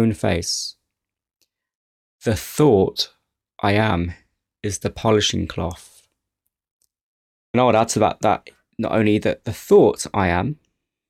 face. The thought, I am, is the polishing cloth. And I would add to that that not only that the thought, I am,